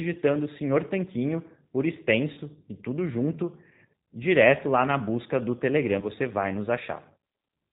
digitando Senhor Tanquinho por extenso e tudo junto direto lá na busca do Telegram, você vai nos achar.